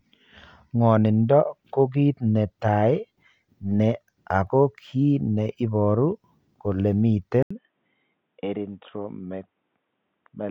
Ngonindo ko kit netai ne ako ki ne iporu kole miten Erythromelalgia.